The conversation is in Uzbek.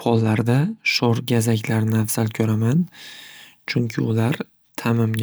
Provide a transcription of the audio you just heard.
hollarda sho'r gazaklarni afzal ko'raman chunki ular ta'mimga